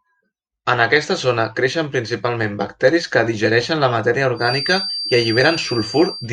En aquesta zona creixen principalment bacteris que digereixen la matèria orgànica i alliberen sulfur